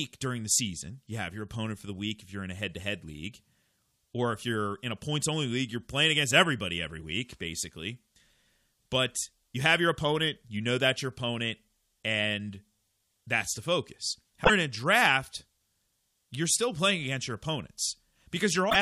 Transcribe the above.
week during the season. You have your opponent for the week if you're in a head-to-head league or if you're in a points only league, you're playing against everybody every week, basically. But you have your opponent, you know that's your opponent, and that's the focus. in a draft, you're still playing against your opponents because you're drafting